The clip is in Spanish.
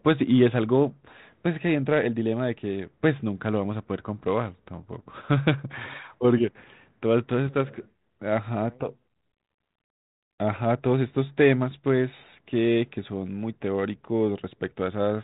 Pues, y es algo, pues que ahí entra el dilema de que, pues, nunca lo vamos a poder comprobar tampoco. Porque todas, todas estas... co- Ajá, to- Ajá, todos estos temas, pues, que, que son muy teóricos respecto a esas